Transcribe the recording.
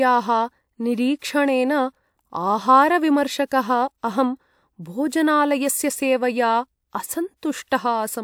निरीक्षणेन आहारविमर्शकः अहं भोजनालयस्य सेवया असन्तुष्टः आसम्।